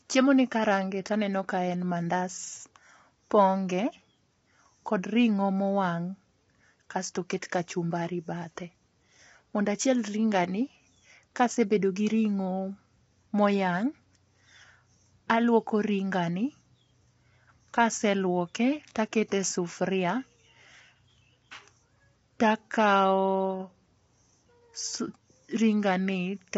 Chiemoni karange to aneno ka en mandas ponge', kod ringo' mowang' kasto oket kachumbari bathe, mondo achiel ringa'ni, kasebedo gi ringo mayang' aluoko ringani, kaseluoke to akete sufuria, ta akawo ringani to